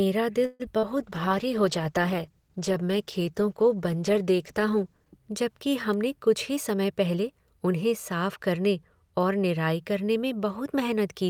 मेरा दिल बहुत भारी हो जाता है जब मैं खेतों को बंजर देखता हूँ जब कि हमने कुछ ही समय पहले उन्हें साफ करने और निराई करने में बहुत मेहनत की